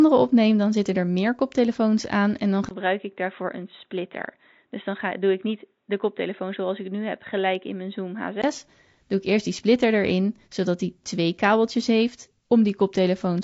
anderen opneem, dan zitten er meer koptelefoons aan en dan gebruik ik daarvoor een splitter. Dus dan ga, doe ik niet de koptelefoon zoals ik nu heb gelijk in mijn Zoom H6. Doe ik eerst die splitter erin, zodat die twee kabeltjes heeft om die koptelefoons